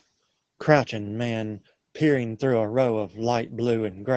Crouching man peering through a row of light blue and